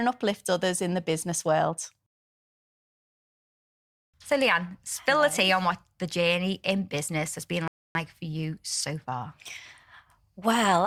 uplift others in the business world. So, Lyann, spill Hello. the tea on what the journey in business has been like for you so far. Well,